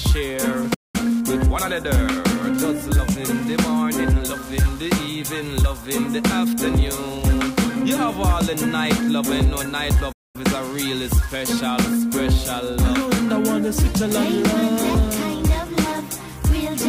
share with one another. Just love in the morning, love in the evening, love in the afternoon. You have all the night love and no night love is a really special, special love on the Switzerland love. that kind of love, real